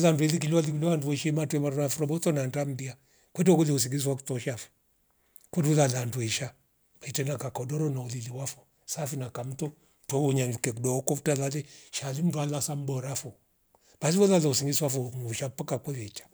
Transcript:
landwili kiloli lindwa ndwe ishima twemarafula furolomboso na ndambia kwete kolia usingizi wa kutoshavo kurula landweisha hetera kakodoro na ulili wafo safi na kamto twohonya ngedoko kuvta lale shamli mndwala lasam borafo pali welala usingizi wa voungunusha mpaka kuvecha